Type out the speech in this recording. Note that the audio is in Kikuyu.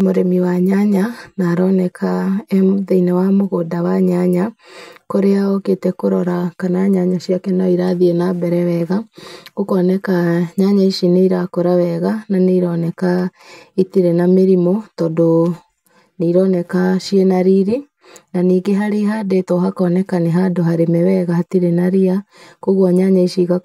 mũrĩmi wa nyanya, na aroneka emũthĩinĩ wa mũgũnda wa nyanya, kũrĩa okĩte kũrora kana nyanya ciake no irathiĩ nambere wega, ũkoneka nyanya ici nĩ irakũra wega, na nĩ ironeka citirĩ na mĩrimũ, tondũ nĩ ironeka ciĩna riri, na ningĩ harĩa ihandĩtwo hakoneka nĩ handũ harĩme wega hatirĩ na ria, koguo nyanya ici igakorwo